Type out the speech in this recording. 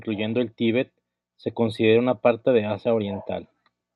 incluyendo el Tíbet, se considera una parte de Asia Oriental.